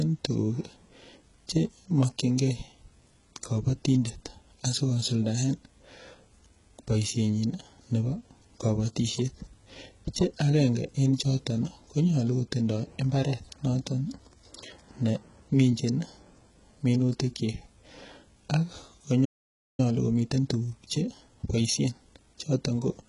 tukuk che mokyinge kobotindet asikosuldaen boishenyin nebo kobotishet che akenge en choton konyolu kotindo imbaret noton neminchin minutikyik ak konyolu komiten tukuk cheboishen choton o